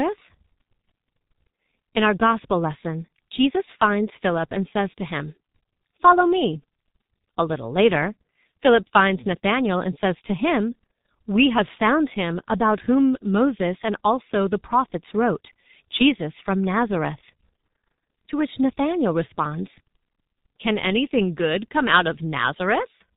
In our gospel lesson, Jesus finds Philip and says to him, Follow me. A little later, Philip finds Nathanael and says to him, We have found him about whom Moses and also the prophets wrote, Jesus from Nazareth. To which Nathanael responds, Can anything good come out of Nazareth?